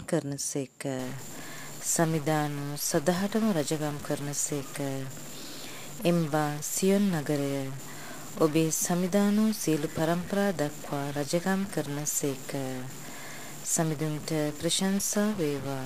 කරන සේක. සමිධානු සදහටම රජගම් කරන සේක. එම්බා සියොන් නගරය ඔබේ සමිධානු සියලු පරම්පරා දක්වා රජගම් කරන සේක. සමිඳුන්ට ප්‍රශංසා වේවා.